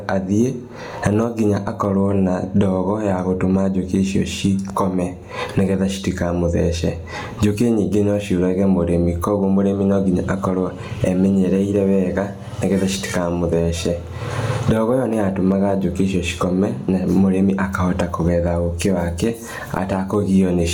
athiĩ, na nonginya akorwo na ndogo ya gũtũma njũkĩ icio cikome, nĩgetha citikamũthece. Njũkĩ nyingĩ no ciũrage mũrimĩ koguo mũrĩmi nonginya akoragwo e menyereire wega nĩgetha citikamũthece. Ndogo ĩyo nĩyatũmaga njũkĩ icio cikome, na mũrĩmi akahota kũgetetha ũkĩ wake, atakũgio